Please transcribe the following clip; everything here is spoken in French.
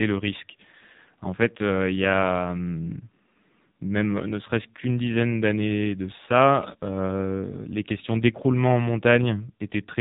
le risque. En fait, euh, il y a hum, même ne serait-ce qu'une dizaine d'années de ça, les questions d'écroulement en montagne étaient très